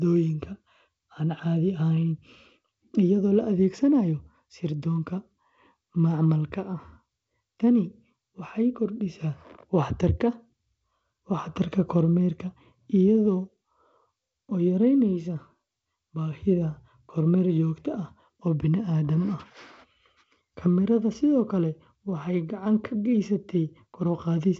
dhacdooyinka aan caadiga ahayn, iyadoo la adeegsanayo sirdoonka macmalka ah. Tani waxay kordhisaa waxtarka kormeerka iyada oo yareyneysa baahida kormeer joogto ah oo bini’aadan ah. Kamaradaha sidoo kale waxay gacan ka geystaan kor u qaadista